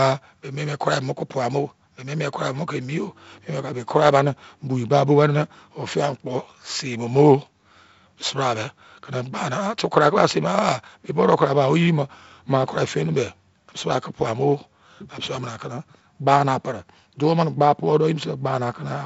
Be, mien-mien kurai, mo ki pua mo. Be mien-mien kurai mo ki emi yo. Be kuria ba bowei pua ni, wo i fiyai mini kpo sei mo mo. Bisi bra be e mo gba do. Ehen! Te kuria, ko ba sei mo ma? A mo bi mo, be bo de kuria be a? A han yo, oyi maa kurai feni be, bisi bra ki pua mo. Bisi bra be aki na gba ni a pri. Du mini gba, buo do eyi mini se gba awou